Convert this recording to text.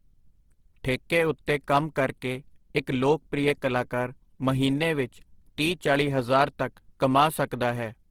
ਠੇਕੇ ਉਤੇ ਕੰਮ ਕਰਕੇ ਇਕ ਲੋਕ-ਪ੍ਰੀਅ ਕਲਾਕਾਰ ਮਹੀਨੇ ਵਿਚ ਤੀਹ-ਚਾਲ੍ਹੀ ਹਜ਼ਾਰ ਤੱਕ ਕਮਾ ਸਕਦਾ ਹੈ.